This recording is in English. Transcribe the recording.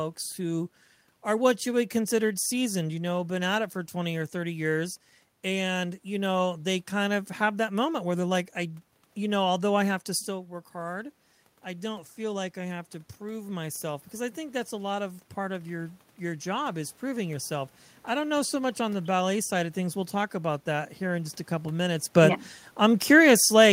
folks who are what you would consider seasoned, you know, been at it for 20 or 30 years. And, you know, they kind of have that moment where they're like, I, you know, although I have to still work hard, I don't feel like I have to prove myself because I think that's a lot of part of your your job is proving yourself. I don't know so much on the ballet side of things. We'll talk about that here in just a couple minutes, but yeah. I'm curious, like,